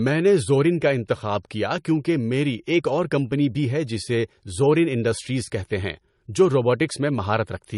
میں نے زورِن کا انتخاب کیا کیونکہ میری ایک اور کمپنی بھی ہے جسے زورِن انڈسٹریز کہتے ہیں جو روبوٹکس میں مہارت رکھتی